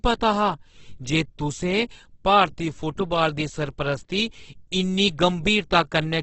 पता हा जे तुसें भारती फुटबाल दी सरपरस्ती इन्नी गंभीरता कन्नै